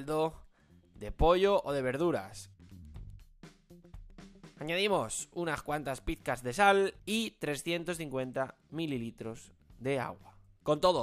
caldo de pollo o de verduras. Añadimos unas cuantas pizcas de sal y 350 mililitros de agua. Con todo